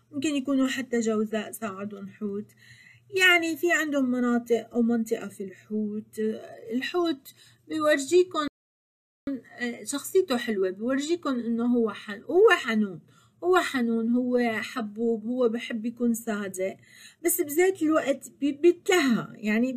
ممكن يكونوا حتى جوزاء ساعدهم حوت يعني في عندهم مناطق أو منطقة في الحوت الحوت بيورجيكم آه، شخصيته حلوة بيورجيكم إنه هو حن هو حنون هو حنون هو حبوب هو بحب يكون صادق بس بذات الوقت بيتلهى يعني